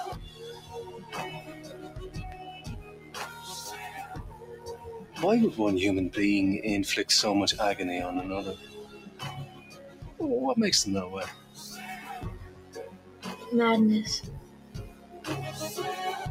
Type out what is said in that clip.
Why would one human being inflict so much agony on another? What makes them that way? Madness.